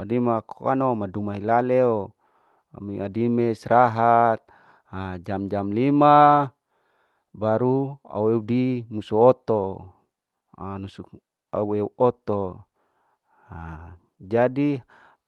wanime laku aku anau wadime heilaleo, ami adime strahat ha jam jam lima baru au eudi musi oto anusu aweu oto ha jadi